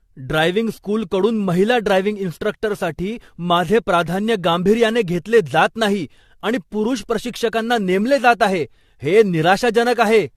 Driving स्कूलकडून महिला driving इन्स्ट्रक्टरसाठी माझे प्राधान्य गांभीर्याने घेतले जात नाही आणि पुरुष प्रशिक्षकांना नेमले जात आहे, हे निराशाजनक आहे.